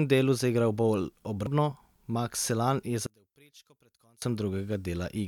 delu zaigral bolj obrambno, Maks Selan je zadel prečko pred koncem drugega dela